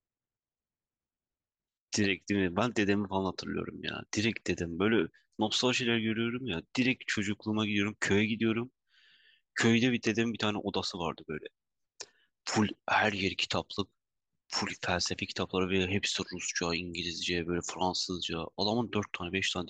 Direkt değil mi? Ben dedemi falan hatırlıyorum ya. Direkt dedem. Böyle nostaljiler görüyorum ya. Direkt çocukluğuma gidiyorum. Köye gidiyorum. Köyde bir dedemin bir tane odası vardı böyle. Full her yeri kitaplık. Full felsefi kitapları ve hepsi Rusça, İngilizce, böyle Fransızca. Adamın dört tane, beş tane